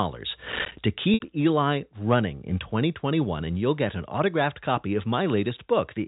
to keep ELi running in 2021, and you'll get an autographed copy of my latest book, The